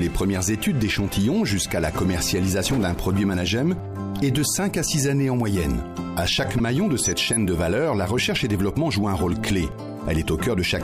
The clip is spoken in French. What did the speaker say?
les premières études d'échantillons jusqu'à la commercialisation d'un produit Managem, et de 5 à 6 années en moyenne. À chaque maillon de cette chaîne de valeur, la recherche et développement joue un rôle clé. Elle est au cœur de chaque